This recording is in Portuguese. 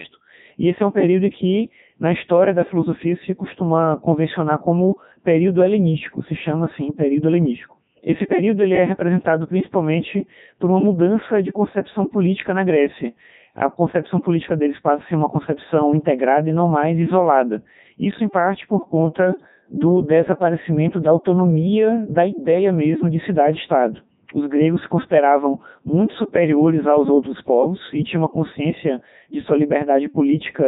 e esse é um período que, na história da filosofia, se costuma convencionar como período helenístico, se chama assim período helenístico. Esse período ele é representado principalmente por uma mudança de concepção política na Grécia. A concepção política deles passa a ser uma concepção integrada e não mais isolada. Isso em parte por conta do desaparecimento da autonomia da ideia mesmo de cidade-estado. Os gregos se consideravam muito superiores aos outros povos e tinham uma consciência de sua liberdade política